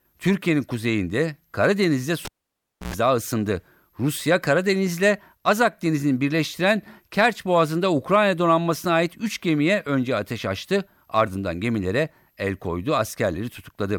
Türkiye'nin kuzeyinde Karadeniz'de sular daha ısındı. Rusya Karadeniz'le Azak Denizi'ni birleştiren Kerç Boğazı'nda Ukrayna donanmasına ait 3 gemiye önce ateş açtı ardından gemilere el koydu askerleri tutukladı.